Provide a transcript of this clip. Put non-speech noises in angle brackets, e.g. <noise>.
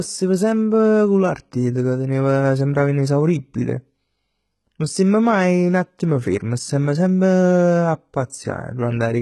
stev semp cu l'arteteca, tenev, sembrav inesauribile. Nun stev maje n'attimo ferm, stev semp <hesitation> a pazzià durant 'a